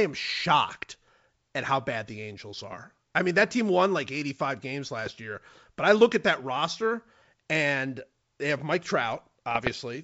am shocked at how bad the Angels are. I mean, that team won like 85 games last year, but I look at that roster and they have Mike Trout, obviously,